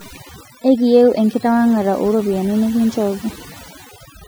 Ekiyieu enkitawang'ata oo ropiyiani nikinchooki